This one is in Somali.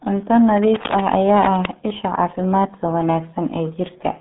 Cunto nadiif ah ayaa ah isha caafimaadka wanaagsan ee jirka.